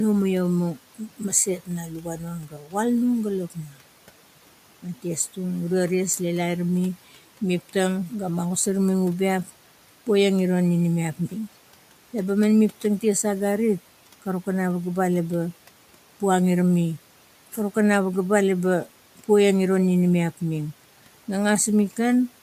nomaiomum maset na luvuan nung ga kuala nung ga lop num, man ties tung, urio ties la ila irami, mitang ga ogasar ming ubiap, paieng iro ninimiap ming. Eba man miptang ties agarit karuk kan a pagea ba la ba puang ira mi, karuk kan a pagea ba la ba betieng irio ninimiap ming gagas ming kan.